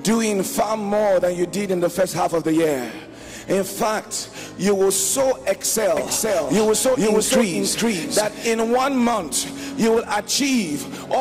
doing far more than you did in the first half of the year. In fact, you will so excel, you will so increase that in one month you will achieve